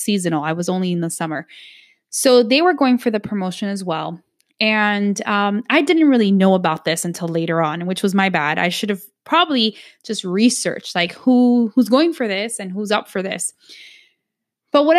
seasonal, I was only in the summer. So they were going for the promotion as well. And um, I didn't really know about this until later on, which was my bad. I should have probably just researched like who who's going for this and who's up for this. But what